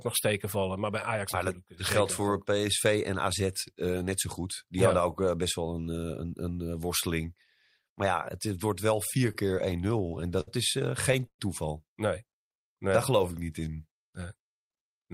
nog steken vallen. Maar bij Ajax maar dat, geldt voor PSV en AZ net zo goed. Die hadden ook best wel een, een, een, worsteling. Maar ja, het, wordt wel vier keer 1-0. En dat is geen toeval. Nee. nee. Daar geloof ik niet in. Nee.